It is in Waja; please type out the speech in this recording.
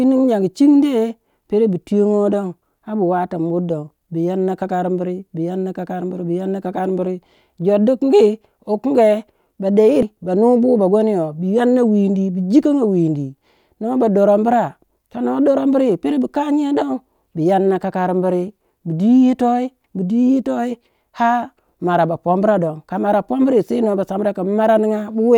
ningi nyangu chinde pero bu tuyongo don bu watin bur don bu yanna kakari buri, bu yanna kakari buri, bu yanna kakari buri. Jor dikingi wukunge ba de yiri ba nubu bagonyo, bu yanna windi, bu jikongo windi, noh ba dorambura, ka noh doran buri pero bu kanyei don bu yanna kakari buri bu dwi yitoi bu dui yitoi har mara ba pombra don. Ka mara pombri sei noh ba sambra kin marau ninga bu